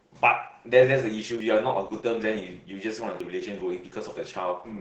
but that that's a issue you are not a good term then you you just want to the relation going because of the child